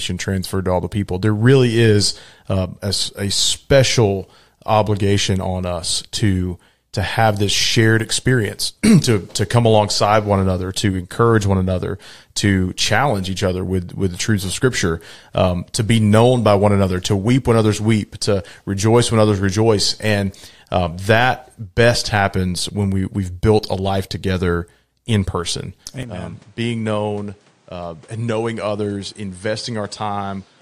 transferred to all the people. There really is uh, a, a special obligation on us to to have this shared experience, to to come alongside one another, to encourage one another, to challenge each other with with the truths of Scripture, um, to be known by one another, to weep when others weep, to rejoice when others rejoice, and um, that best happens when we we've built a life together in person, Amen. Um, being known uh, and knowing others, investing our time,